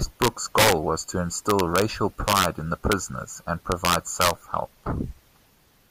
Westbrook's goal was to instill racial pride in the prisoners and provide self-help.